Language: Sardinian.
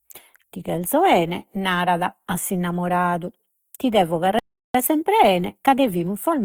Ti cherzo 'ene narat a s'innamoradu. Ti devo cherrere sempre 'ene ca devimus folmare